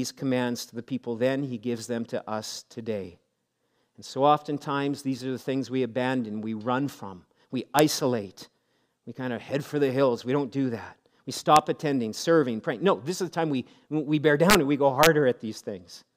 commands to the people then, He gives them to us today. And so oftentimes, these are the things we abandon, we run from, we isolate, we kind of head for the hills. We don't do that. We stop attending, serving, praying. No, this is the time we, we bear down and we go harder at these things.